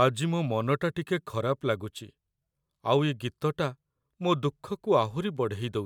ଆଜି ମୋ ମନଟା ଟିକେ ଖରାପ ଲାଗୁଚି ଆଉ ଏ ଗୀତଟା ମୋ' ଦୁଃଖକୁ ଆହୁରି ବଢ଼େଇ ଦଉଚି